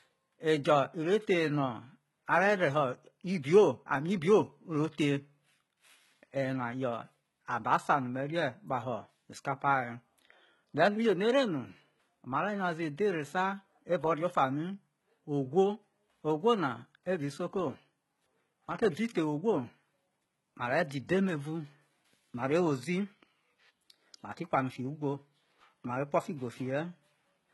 ejo̠ are the eno̠ are̠ reho̠ ibio ame ibio ro the eyena yo̠ abasa no me̠ rie̠ kpalo̠ isikapa ya, then uje nere no mare nyaze edhere se ogwo, ogwo na evao isoko mate biti the ogwo ma re de̠ idemevo mare wo ozi mati kuo̠ ame fiho̠ ugwo mati kuo̠ o̠figbo fiyo